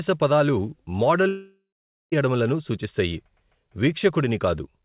పదాలు మోడల్ ఎడమలను సూచిస్తాయి, వీక్షకుడివి కాదు.